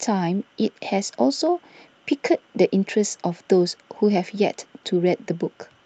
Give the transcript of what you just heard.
time it has also piqued the interest of those who have yet to read the book